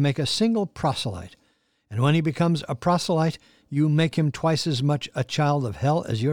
make a single proselyte, and when he becomes a proselyte, you make him twice as much a child of hell as